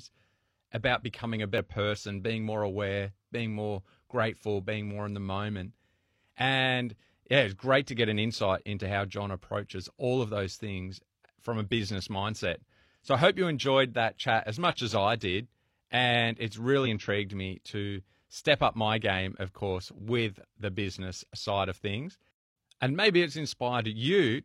about becoming a better person, being more aware, being more grateful, being more in the moment. And yeah, it's great to get an insight into how John approaches all of those things from a business mindset. So I hope you enjoyed that chat as much as I did. And it's really intrigued me to step up my game, of course, with the business side of things. And maybe it's inspired you